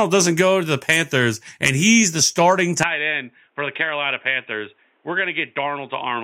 doesn't go to the Panthers and he's the starting tight end for the Carolina Panthers, we're going to get Darnold to Arnold,